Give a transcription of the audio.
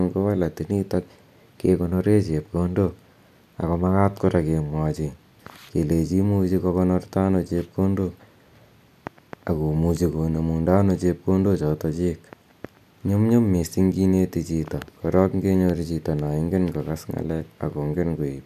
ko waletinito kekonore chepkondok, ako makat kora kemwochi kelechi imuchi kokonorta ano chepkondok, ako komuchi konemundo ano chepkondo choto chik, nyumnyum mising kineti chito korok ngenyor chito no ingen kokas ngalek ak kongen koepchi